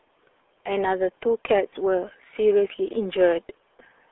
another two cats were seriously injured